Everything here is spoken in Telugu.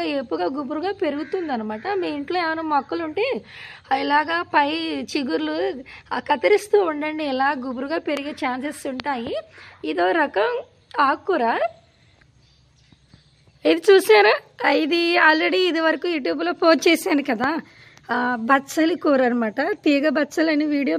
ఏపుగా గుబురుగా పెరుగుతుంది అనమాట మీ ఇంట్లో ఏమైనా మొక్కలు ఉంటే ఇలాగా పై చిగుర్లు కత్తిరిస్తూ ఉండండి ఇలా గుబురుగా పెరిగే ఛాన్సెస్ ఉంటాయి ఇదో రకం ఆకుకూర ఇది చూసారా ఇది ఆల్రెడీ ఇది వరకు యూట్యూబ్లో పోస్ట్ చేశాను కదా బచ్చలి కూర అనమాట తీగ బచ్చలు అని వీడియో